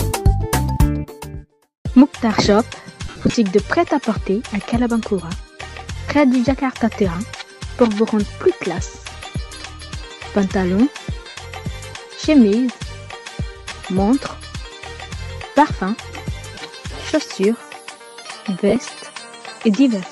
Mouktar Shop, boutique de prêt-à-porter à Kalabankura, près du Jakarta Terrain, pour vous rendre plus classe. Pantalons, chemises, montres, parfums, chaussures, vestes et divers.